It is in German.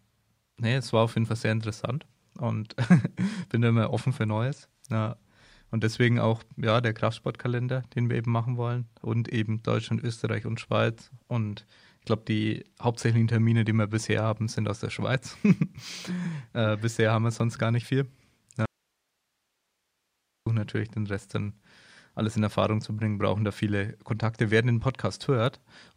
Nee, es war auf jeden Fall sehr interessant und bin immer offen für Neues. Ja. Und deswegen auch ja, der Kraftsportkalender, den wir eben machen wollen und eben Deutschland, Österreich und Schweiz. Und ich glaube, die hauptsächlichen Termine, die wir bisher haben, sind aus der Schweiz. äh, bisher haben wir sonst gar nicht viel. Ja, natürlich den Rest dann alles in Erfahrung zu bringen, brauchen da viele Kontakte. werden den Podcast hört